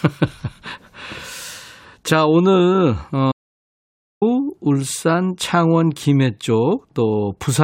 자, 오늘, 어, 대구, 울산, 창원, 김해 쪽, 또 부산